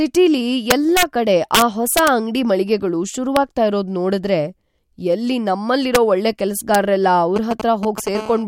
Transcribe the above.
ಸಿಟಿಲಿ ಎಲ್ಲಾ ಕಡೆ ಆ ಹೊಸ ಅಂಗ್ಡಿ ಮಳಿಗೆಗಳು ಶುರುವಾಗ್ತಾ ಇರೋದ್‌ ನೋಡುದ್ರೆ ಎಲ್ಲಿ ನಮ್ಮಲ್ಲಿರೋ ಒಳ್ಳೆ ಕೆಲ್ಸ್‌ಗಾರ್ರೆಲ್ಲ ಅವ್ರ್‌ ಹತ್ರ ಹೋಗ್